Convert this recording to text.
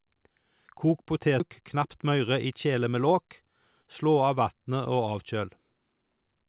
Kok poteter lauk knapt møyre i kjele med lokk , slå av vatnet og avkjøl.